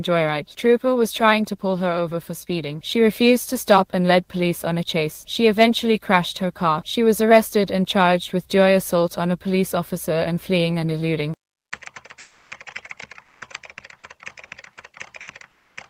joyride. Trooper was trying to pull her over for speeding. She refused to stop and led police on a chase. She eventually crashed her car. She was arrested and charged with joy assault on a police officer and fleeing and eluding.